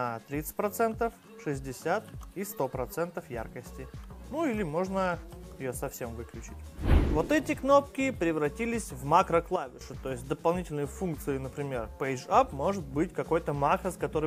на 30%, 60% и 100% яркости. Ну или можно ее совсем выключить. Вот эти кнопки превратились в макроклавиши, то есть дополнительные функции, например, Page Up может быть какой-то макрос, который